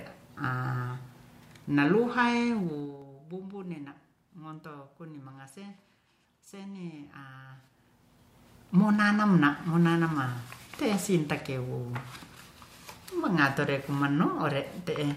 a naluhai wo bumbu ne'na monto kunimangase sene'a monanomna monanam'a tesietekawe'u mangatur rek manuore te'e